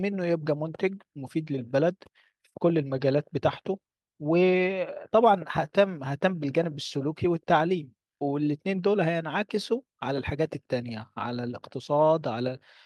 منه يبقى منتج مفيد للبلد في كل المجالات بتاعته وطبعا ههتم ههتم بالجانب السلوكي والتعليم والاتنين دول هينعكسوا على الحاجات التانية على الاقتصاد على